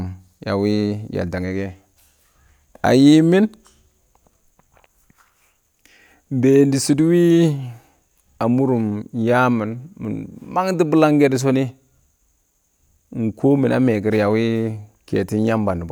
a wɪɪn yaltenge kɛ. a yiim mɪn iɪngbeech shɪdo wɪɪn a murɪn dʊr mɪ mangtɔ bɪlangkɛ dɪ shoni, iɪng kɪɪn mɪna mekɪr kɛton yamba yamba